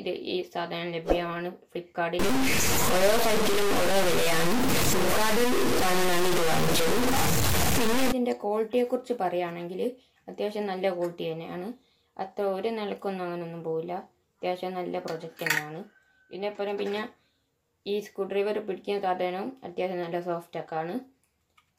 ഇത് ഈ സാധനം ലഭ്യമാണ് ഫ്ലിപ്കാർട്ടിൽ ഓരോ സൈറ്റിലും ഓരോ വിലയാണ് ഫ്ലിപ്കാർട്ടിൽ ആണ് ഞാനിത് വാങ്ങിച്ചത് പിന്നെ ഇതിൻ്റെ ക്വാളിറ്റിയെക്കുറിച്ച് പറയുകയാണെങ്കിൽ അത്യാവശ്യം നല്ല ക്വാളിറ്റി തന്നെയാണ് അത്ര ഒരു നിലക്കൊന്നും അങ്ങനെയൊന്നും പോവില്ല അത്യാവശ്യം നല്ല പ്രൊജക്റ്റ് തന്നെയാണ് ഇതിനപ്പുറം പിന്നെ ഈ സ്ക്രൂ ഡ്രൈവർ പിടിക്കുന്ന സാധനവും അത്യാവശ്യം നല്ല ആണ്